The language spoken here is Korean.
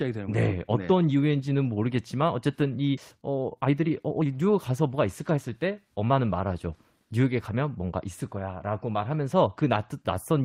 되는 거예요. 네, 네, 어떤 네. 이유인지는 모르겠지만 어쨌든 이 어, 아이들이 어, 어, 뉴욕 가서 뭐가 있을까 했을 때 엄마는 말하죠. 뉴욕에 가면 뭔가 있을 거야 라고 말하면서 그 낯선